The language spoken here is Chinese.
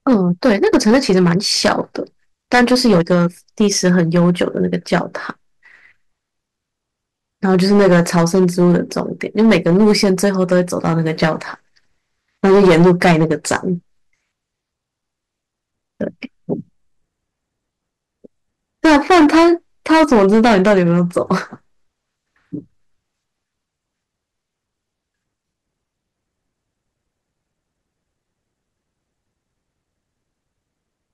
嗯，对，那个城市其实蛮小的，但就是有一个历史很悠久的那个教堂。然后就是那个朝圣之路的终点，就每个路线最后都会走到那个教堂，那就沿路盖那个章。对啊，不然他他要怎么知道你到底有没有走？